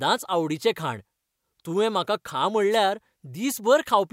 सदांचआवडीचें खाण, तुंवें म्हाका खा म्हणल्यार, दिसभर खावपी